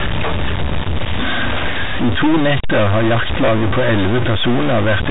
I to netter har jaktlaget på 11 personer vært